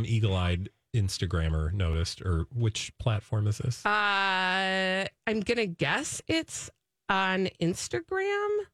eagle-eyed Instagrammer noticed, or which platform is this? Uh, I'm gonna guess it's on Instagram.